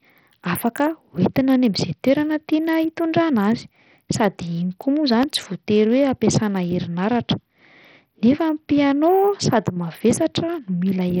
afaka hoentina any amin'izay toerana tiana hitondrana azy sady iny koa moa zany tsy voatera hoe ampiasana herinaratra, nefa ny piano sady mavesatra no mila